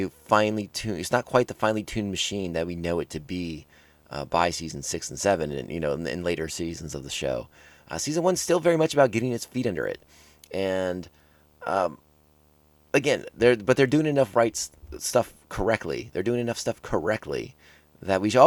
a finely tuned. It's not quite the finely tuned machine that we know it to be uh, by season six and seven, and you know, in, in later seasons of the show. Uh, season one's still very much about getting its feet under it, and um, again, they're but they're doing enough right st- stuff correctly. They're doing enough stuff correctly that we should, all